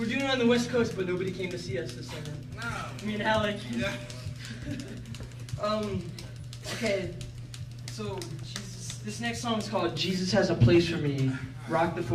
but nobody came to see us this summer. No. Me and Alec. Yeah. um, okay, so Jesus, this next song is called Jesus Has a Place for Me, Rock the